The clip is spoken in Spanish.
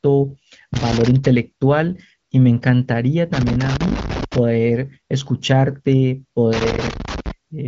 valor intelectual y me encantaría también a mí poder escucharte, poder